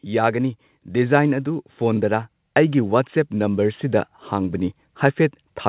ꯌꯥꯒꯅꯤ ꯗꯤꯖꯥꯏꯟ ꯑꯗꯨ ꯐꯣꯟꯗꯔꯥ ꯑꯩꯒꯤ ꯋꯥꯇꯁꯦꯞ ꯅꯝꯕꯔ ꯁꯤꯗ ꯍꯥꯡꯕꯅꯤ ꯍꯥꯏꯐꯦꯠ